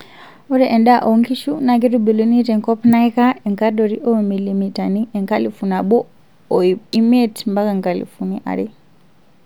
Ore endaa onkishu naa keitubuluni tenkop naikaa enkadori oo milimitani enkalifu nabo oip imiet mpaka nkalifuni are.